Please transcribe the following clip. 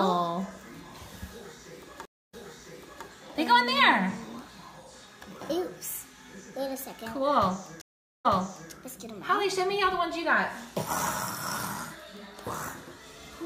They go in there. Oops. Wait a second. Cool. Let's get them out. Holly, show me all the ones you got.